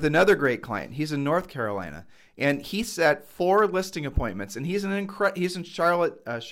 another great client. He's in North Carolina and he set four listing appointments and he's an incre- he's in Charlotte, uh,